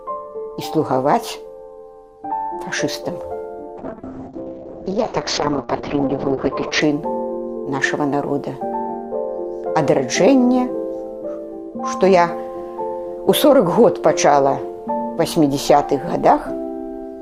и слугувати фашистам. И я так таксама подтримливаю этот чин нашего народа. Адраджэнне, что я у 40 год пачала в 80-х годах,